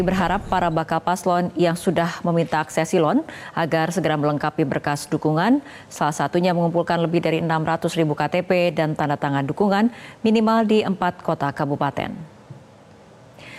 berharap para bakal paslon yang sudah meminta akses silon agar segera melengkapi berkas dukungan, salah satunya mengumpulkan lebih dari 600 ribu KTP dan tanda tangan dukungan minimal di empat kota kabupaten.